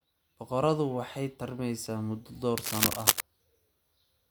Boqoradu waxay tarmeysaa muddo dhowr sano ah.